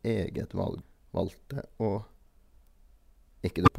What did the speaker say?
eget valg valgte å ikke